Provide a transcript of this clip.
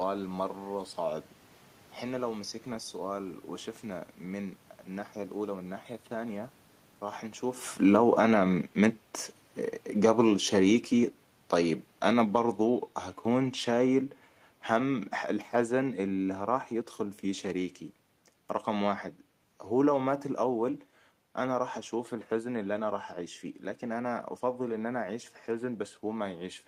سؤال مرة صعب. حنا لو مسكنا السؤال وشفنا من الناحية الأولى والناحية الثانية راح نشوف لو أنا مت اه قبل شريكي. طيب انا برضو هكون شايل هم الحزن اللي راح يدخل في شريكي رقم واحد. هو لو مات الأول انا راح اشوف الحزن اللي انا راح اعيش فيه. لكن أنا أفضل إن أنا أعيش في حزن بس هو ما يعيش في